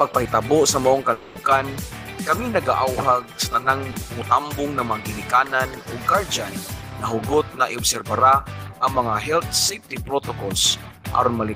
pagpahitabo sa maong kalihukan, kami nagaawhag sa tanang mutambong na mga ginikanan o guardian na hugot na iobserbara ang mga health safety protocols aron